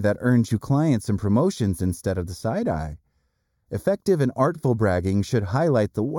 that earns you clients and promotions instead of the side eye? Effective and artful bragging should highlight the